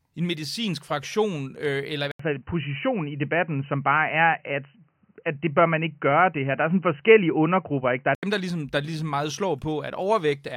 en medicinsk fraktion, øh, eller i hvert fald position i debatten, som bare er, at at det bør man ikke gøre det her. Der er sådan forskellige undergrupper, ikke? Der er dem, der ligesom, der ligesom meget slår på, at overvægt er,